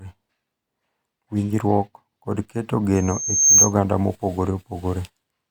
Winjruok, kod keto geno e kind oganda mopogore opogore,